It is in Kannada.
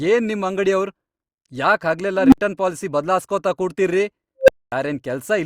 ಯೇನ್ ನಿಮ್ ಅಂಗ್ಡಿಯವ್ರ್ ಯಾಕ್ ಹಗಲೆಲ್ಲಾ ರಿಟರ್ನ್ ಪಾಲಿಸಿ ಬದ್ಲಾಸ್ಕೋತ ಕೂಡ್ತೀರ್ರಿ.. ಬ್ಯಾರೇನ್ ಕೆಲ್ಸ